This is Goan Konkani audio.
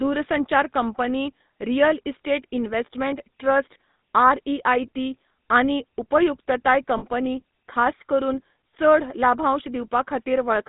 दूरसंचार company, real estate investment trust REIT, आनी उपयुक्तताय कंपनी, खास करून, चड लाभांश दिवपाखातीर